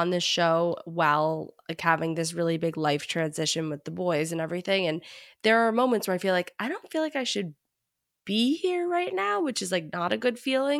the show while like having this really big life transition with the boys and everything. And there are moments where I feel like I don't feel like I should be here right now, which is like not a good feeling.